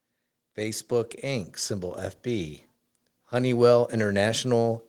Facebook Inc., symbol FB, Honeywell International